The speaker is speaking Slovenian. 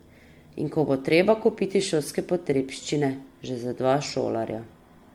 In ko bo treba kupiti šolske potrebščine že za dva šolarja.